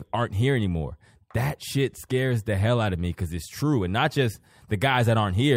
aren't here anymore. That shit scares the hell out of me because it's true, and not just the guys that aren't here.